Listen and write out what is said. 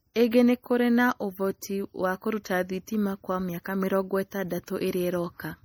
ingĩ nĩ kũrĩ na ũvoti wa kũruta thitima kwa mĩaka 60 ĩrĩa ĩroka.